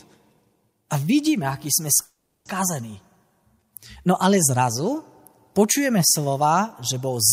– a vidíme, aký sme skazení. No ale zrazu počujeme slova, že bol